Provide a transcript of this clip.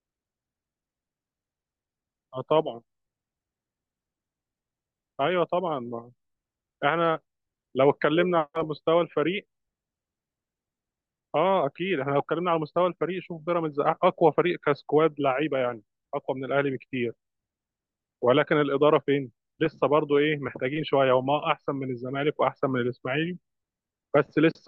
اه طبعا ايوه طبعا ما. احنا لو اتكلمنا على مستوى الفريق اه اكيد احنا لو اتكلمنا على مستوى الفريق شوف بيراميدز أ- اقوى فريق كسكواد لعيبه يعني اقوى من الاهلي بكتير ولكن الاداره فين لسه برضو ايه محتاجين شويه هما احسن من الزمالك واحسن من الاسماعيلي بس لسه